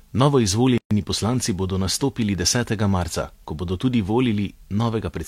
Novoizvoljeni poslanci bodo nastopili desetega marca, ko bodo tudi volili novega